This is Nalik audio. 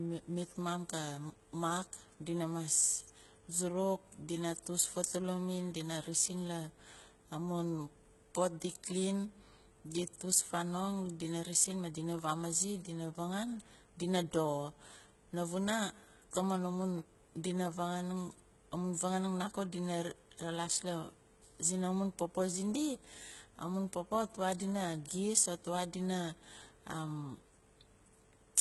mitmaam ka maak di mas suruk dina tus fatelemin dina resin la pot di klin di tus fanong dina resin madina vamazi dina vangan dina. Panavuna tamon amun dina vanganing amun vanganing nako dina ralaas la zi- na amun popo sindi amun popo tuaa dina gis oh tuaa dina